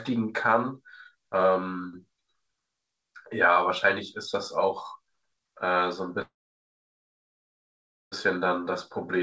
kann. Ähm, ja, wahrscheinlich ist das auch äh, so ein bisschen dann das Problem,